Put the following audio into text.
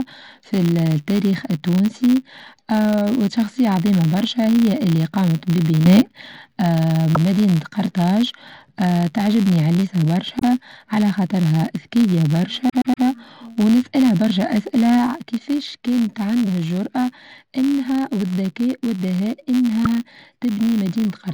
في ال-التاريخ التونسي آآ وشخصية عظيمة برشا هي اللي قامت ببناء آآ مدينة قرطاچ آآ تعجبني عليسا برشا على خاطرها ذكية برشا ونسألها برشا أسئلة كيفاش كانت عندها الچرأة أنها والذكاء والدهاء أنها تبني مدينة